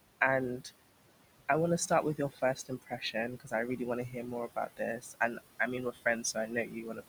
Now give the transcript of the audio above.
And I want to start with your first impression because I really want to hear more about this. And I mean, we're friends, so I know you on a